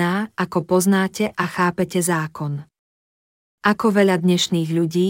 ako poznáte a chápete zákon. Ako veľa dnešných ľudí,